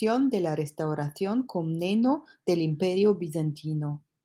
de la restauración Comneno del Imperio Bizantino.